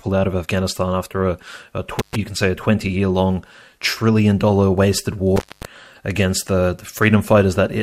pull out of Afghanistan after a, a 20 you can say a 20 year long trillion dollar wasted war against the, the freedom fighters that it